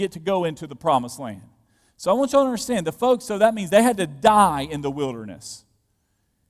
get to go into the promised land. So I want y'all to understand the folks, so that means they had to die in the wilderness.